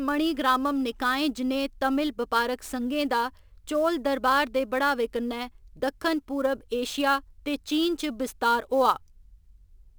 मणिग्रामम निकायें जनेह् तमिल बपारक संघें दा चोल दरबार दे बढ़ावे कन्नै दक्खन पूरब एशिया ते चीन च बस्तार होआ।